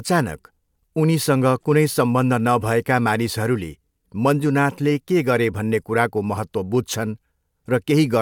अचानक, उनीसँग कुनै सम्बन्ध नभएका मानिसहरूले मञ्जुनाथले के गरे भन्ने कुराको महत्त्व बुझ्छन् र केही